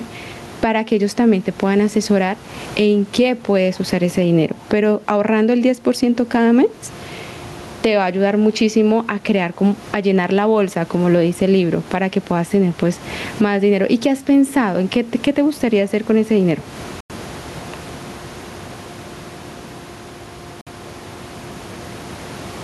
para que ellos también te puedan asesorar en qué puedes usar ese dinero. Pero ahorrando el 10% cada mes te va a ayudar muchísimo a crear, como, a llenar la bolsa, como lo dice el libro, para que puedas tener pues más dinero. ¿Y qué has pensado? ¿En qué te, qué te gustaría hacer con ese dinero?